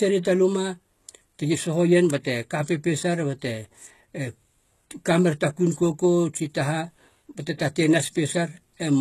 haseri ta luma tegi sohoien bate ka pepesar bate e- ka mer ta kuin kokou tsi ta ha bate tate nas pesar, e